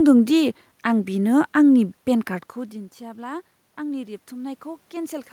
दि आं बिनो आंनि पेन कार्डखौ दिन्थियाब्ला, आंनि रेबथुमनायखौ केन्सेल खालामगोन।